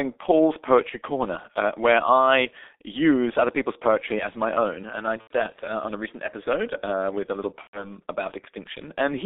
Paul's Poetry Corner, uh, where I use other people's poetry as my own. And I did that uh, on a recent episode uh, with a little poem about extinction. And